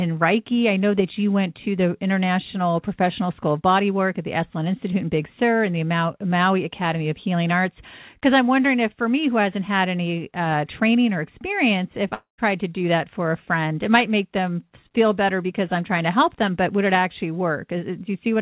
in Reiki. I know that you went to the International Professional School of Body Work at the Esalen Institute in Big Sur and the Mau- Maui Academy of Healing Arts. Because I'm wondering if, for me, who hasn't had any uh, training or experience, if tried to do that for a friend, it might make them feel better because I'm trying to help them. But would it actually work? Is, do you see what